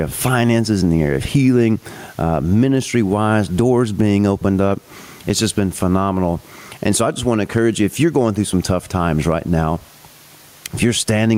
of finances, in the area of healing, uh, ministry wise, doors being opened up. It's just been phenomenal. And so I just want to encourage you if you're going through some tough times right now, if you're standing